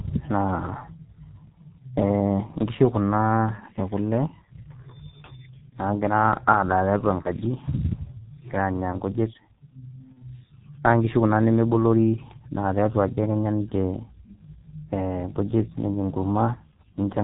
naa , eeh inkishu kuna ekule nagira aadaa tiatua enkaji , egira anya inkujit , naa inkishu kuna nemebolori naa tiatua aji ake enya ninje eeh inkujit , nenya enkuruma ninjo